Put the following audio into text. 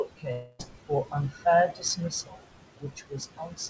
case for unfair dismissal, which was unsuccessful.